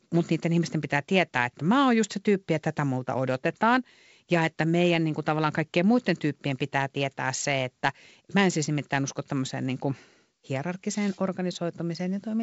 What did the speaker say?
Mutta niiden ihmisten pitää tietää, että mä oon just se tyyppi että tätä multa odotetaan. Ja että meidän niin kuin, tavallaan kaikkien muiden tyyppien pitää tietää se, että mä en siis nimittäin usko tämmöiseen niin kuin, hierarkiseen organisoitumiseen ja